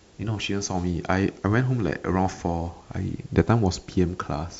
eh no she didn't saw me I I went home like around four I that time was P_M class